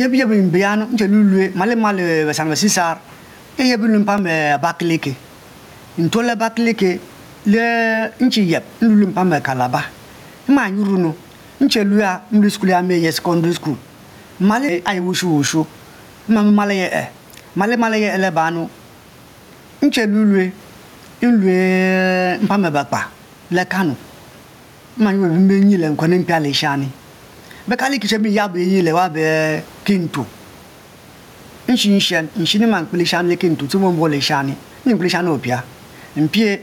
nyebi yeb mbe ya nche lue me mmali malo be san besisar nyeb nlue abaka like ntuo le abakalike nchi yeb nlue to calabar mma yuor nu nchi yeb nlue secondary school mmale ayi wushu wushu mmalimalanu nche lue lue nlue mpam akpak le kano, nma your bene benyi le nkuenu mpia lishani bekaliyekalo che be mi yabo eyie le wab be kintuo nshe shen, nghene tue ma kpe lishani mbuon buong yi mbi lishani opie mpie